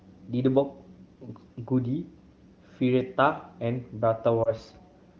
Deodeok Fritada and Bratwurst